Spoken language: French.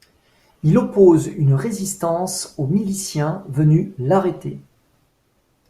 Il oppose une résistance aux miliciens venus l'arrêter.